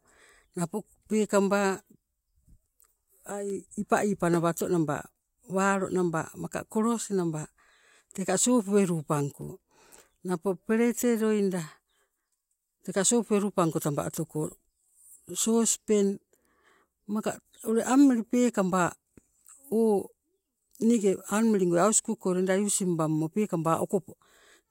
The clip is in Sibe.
napo pekamba ai ipaipa nawato naba, walo namba maka kolos namba teka sopoe lupangko, napo pelete loida, teka sopoe lupangko tamba otoko, sospeng maka amili peekaba o niike amilingoi hauskuk koi using bammo peekamba okopo